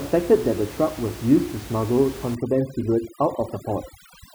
suspected that the truck was used to smuggle contraband cigarettes out of the port